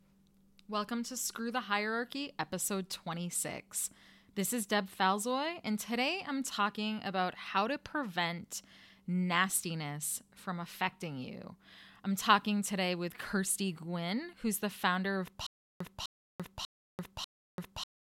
Welcome to Screw the Hierarchy, episode 26. This is Deb Falzoi, and today I'm talking about how to prevent nastiness from affecting you. I'm talking today with Kirsty Gwynn, who's the founder of